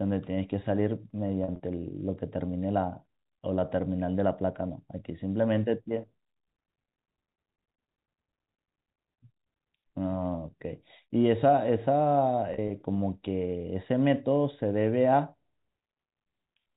donde tienes que salir mediante el- lo que termine la, o la terminal de la placa, no. Aquí simplemente tienes Ah, ok. Y esa, esa, eh, como que ese método se debe a.